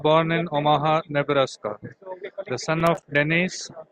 born in Omaha, Nebraska, the son of Denise